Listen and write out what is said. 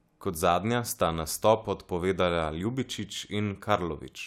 Kot zadnja sta nastop odpovedala Ljubičić in Karlović.